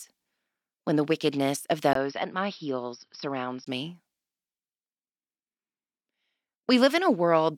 when the wickedness of those at my heels surrounds me? We live in a world